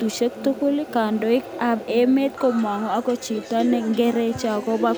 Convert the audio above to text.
betusiek tugul, kandoik ab emet komangu ako chuto ngecheret akobo